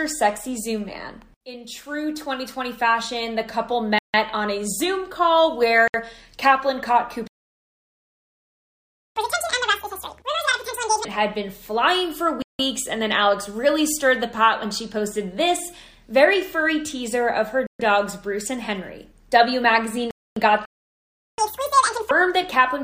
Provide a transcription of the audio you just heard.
Sexy Zoom Man. In true 2020 fashion, the couple met on a Zoom call where Kaplan caught Cooper's attention, and the rest is history. Rumors about a potential engagement had been flying for weeks, and then Alex really stirred the pot when she posted this very furry teaser of her dogs, Bruce and Henry. W Magazine got the exclusive and confirmed that Kaplan